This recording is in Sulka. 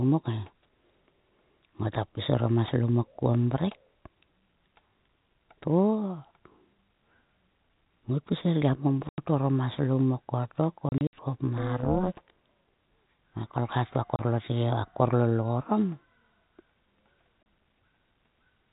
slomok he. Ngota pis orom a slomok kuon mrek. To ngot pis gia momrot orom a slomok kotok konit khop marot. A kolkha to a korlotge korlolo orom.